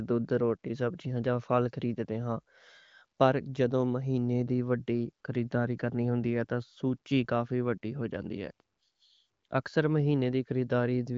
اے، پر جدوں مہینے دی وڈی خریداری کرنی ہوندی اے تاں سُچی کافی وڈی ہو جاندی اے۔ اکثر مہینے دی خریداری